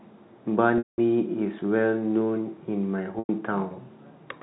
Banh MI IS Well known in My Hometown